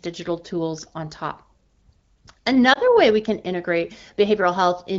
digital tools on top. Another way we can integrate behavioral health